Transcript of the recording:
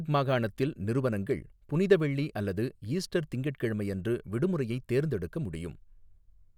மாகாணத்தில், 'நிறுவனங்கள் புனித வெள்ளி அல்லது ஈஸ்டர் திங்கட்கிழமை அன்று விடுமுறையைத் தேர்ந்தெடுக்க முடியும்'.